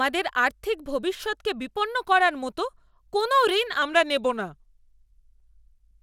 আমাদের আর্থিক ভবিষ্যৎকে বিপন্ন করার মতো কোনও ঋণ আমরা নেব না!